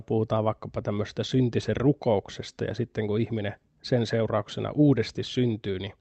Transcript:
Puhutaan vaikkapa tämmöistä syntisen rukouksesta ja sitten kun ihminen sen seurauksena uudesti syntyy, niin